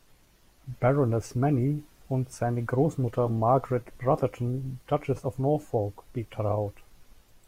Baroness Manny, und seine Großmutter Margaret Brotherton, Duchess of Norfolk, betraut.